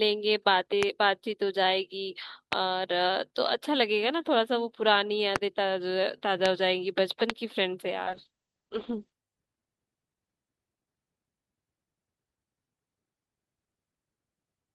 लेंगे बातें बातचीत हो जाएगी और अ, तो अच्छा लगेगा ना थोड़ा सा वो पुरानी यादें ताजा ताजा हो जाएंगी बचपन की फ्रेंड से यार